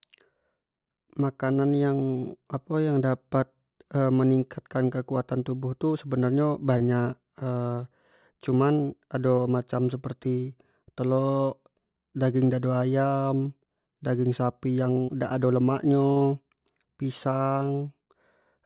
makanan yang apo yang dapat meningkat kan kekuatan tubuh tu sebenar nyo banyak cuman ado macam seperti, telok, daging dado ayam, daging sapi yang dak ado lemak nyo, pisang